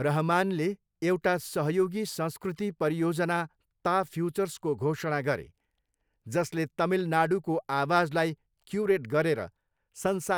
रहमानले एउटा सहयोगी संस्कृति परियोजना ता फ्युचर्सको घोषणा गरे, जसले तमिलनाडूको आवाजलाई क्युरेट गरेर